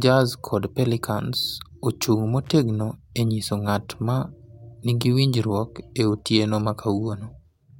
Jazz kod Pelicans ochung’ motegno e nyiso ng’at ma nigi winjruok e otieno ma kawuono.